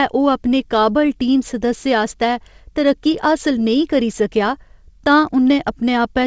ओह् अपने काबल टीम सदस्य आस्तै तरक्की हासल नेईं करी सकेआ तां उ'न्नै अपने आपै